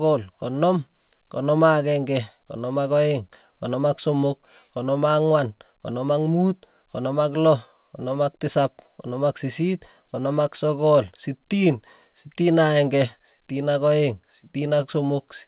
sogol,. konom Konom a. aeng'e, konom ak aeng', konom ak somok, konom ak ang'wan. konom ak muut, konom ak loo, konom ak tisap, konom ak sisiit, konom ak sogol, sitin sitiin aeng'e, sitin ak aeng', sitin ak somok,